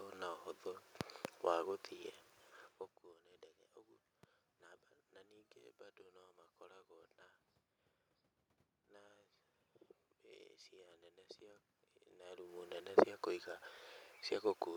na ũhũthũ wa gũthiĩ gũkuo nĩ ndege. Ũguo na ningĩ bado no makoragwo na na cieya nene cia na rooms nene cia kũiga cia gũkuĩra